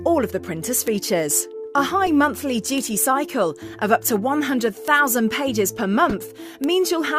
all of the printer's features. A high monthly duty cycle of up to 100,000 pages per month means you'll have